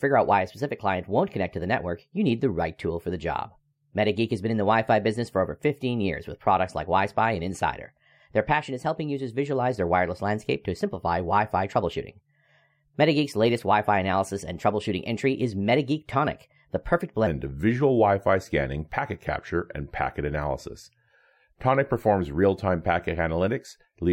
figure out why a specific client won't connect to the network, you need the right tool for the job. MetaGeek has been in the Wi Fi business for over 15 years with products like Wi Spy and inSSIDer. Their passion is helping users visualize their wireless landscape to simplify Wi Fi troubleshooting. MetaGeek's latest Wi Fi analysis and troubleshooting entry is MetaGeek Tonic, the perfect blend of visual Wi Fi scanning, packet capture, and packet analysis. Tonic performs real time packet analytics,